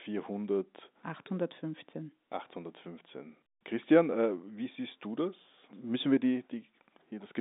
400. 815. 815. Christian, äh, wie siehst du das? Müssen wir die, die, das